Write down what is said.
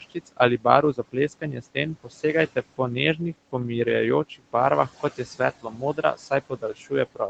ploščic ali barv za pleskanje sten posegajte po nežnih, pomirjajočih barvah, kot je svetlo modra, saj podaljšuje prostor.